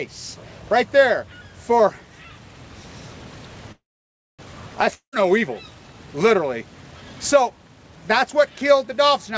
face, right there, for I no evil, literally. So that's what killed the Dolphins. Now,